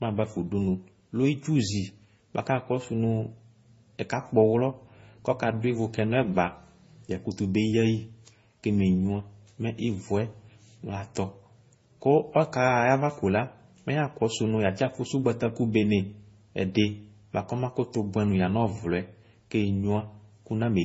mɛ abaƒa nʋ dʋnʋ loo itsʋzi bʋakakɔ sʋ nʋ ɛkakpɔ ɔwlɔ kɛkadʋ wʋ kɛ nɛgba yakʋtʋ beya yi kɛme nyua mɛ ivuɛ latɔ kʋ ɔkaxa ayava kola mɛya kɔsʋ nʋ yatsi afʋsʋ ugbatakʋ bene ɛdi bakɔ makʋtʋ bʋɛ nʋ yanʋ ɔulɔɛ kɛnyua kɔna